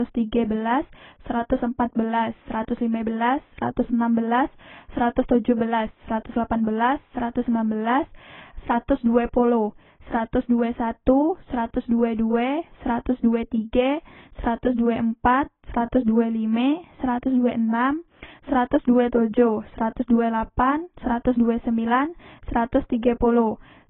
tige belas seratos empat belas seratos lime belas seratos enam belas seratos tojo belas seratos lapan belas seratos sembilan belas seratos due polo seratos due satu seratos due due seratos due tige seratos due empat seratos due lime seratos due enam seratos due tojo seratos due lapan seratos due sembilan seratos tige polo